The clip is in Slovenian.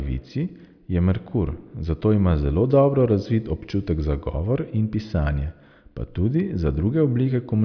devici, je Merkur, zato ima zelo dobro razvit občutek za govor in pisanje, pa tudi za druge oblike